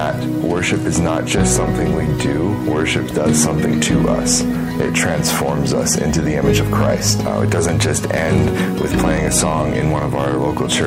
that worship is not just something we do, worship does something to us. It transforms us into the image of Christ. Uh, it doesn't just end with playing a song in one of our local